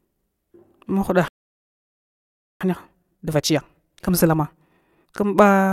mahuda hiyaha dvachiya kmʒlama kamba